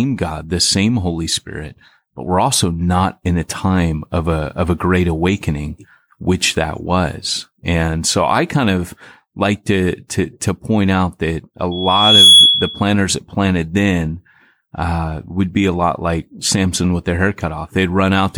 God, the same Holy Spirit, but we're also not in a time of a, of a great awakening which that was. And so I kind of like to, to, to point out that a lot of the planters that planted then, uh, would be a lot like Samson with their hair cut off. They'd run out to